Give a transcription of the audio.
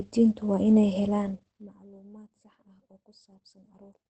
Waalidiintu waa inay helaan macluumaad sax ah oo ku saabsan carruurta.